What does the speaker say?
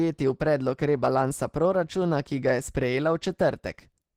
zajeti v predlog rebalansa proračuna, ki ga je sprejela v četrtek.